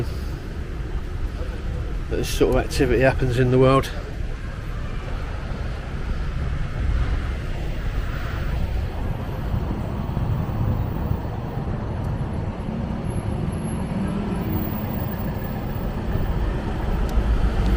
that this sort of activity happens in the world.